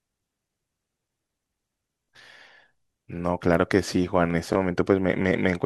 No, claro que sí, Juan. En este momento pues me, me- me